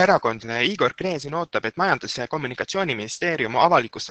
Reformierakondlane Igor Gräzin ootab, et majandus- ja kommunikatsiooniministeerium avalikustaks